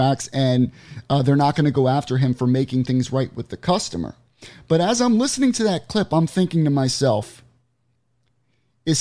cracks and uh, they're not going to go after him for making things right with the customer. But as I'm listening to that clip, I'm thinking to myself, is